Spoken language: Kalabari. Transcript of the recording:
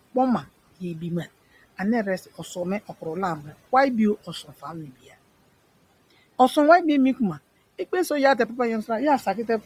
okpoma ye ibimai ane ereson oson me okuro lama were waribio oson fara na ibiya oson wari bo omi kuma ighere so yea te papa inyo sira ye asakite